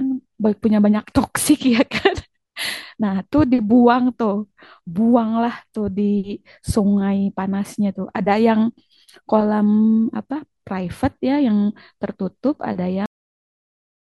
ba- punya banyak toksik ya kan. Nah, tuh dibuang tuh. Buanglah tuh di sungai panasnya tuh. Ada yang kolam apa private ya yang tertutup, ada yang